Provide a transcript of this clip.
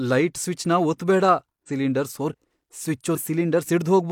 Light ಸ್ವಿಚ್ನ ಒತ್ತ್ಬೇಡ. Cylinder ಸೋರ್ಕೆ switch cylinder ಸಿಡ್ದ್ಹೋಗ್ಬೋದು.